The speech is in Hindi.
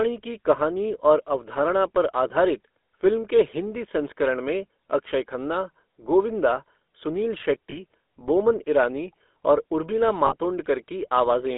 की कहानी और अवधारणा पर आधारित, फ़िल्म के हिंदी संस्करण में अक्षय खन्ना, गोविंदा, सुनील शेट्टी, बोमन ईरानी और उर्मिला मातोंडकर की आवाजें